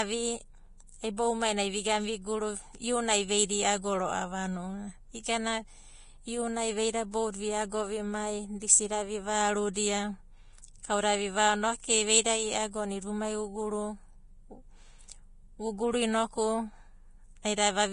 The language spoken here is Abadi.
iboumainai ai vigan viguru, iunai veida i'ago ro'ava a'ana ounanai. Iunai veida boudada viago vimai ai i'agonidia umai uguru. Vuguru inoku naida